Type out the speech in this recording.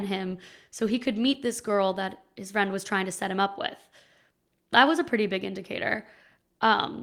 him so he could meet this girl that his friend was trying to set him up with. That was a pretty big indicator. Um,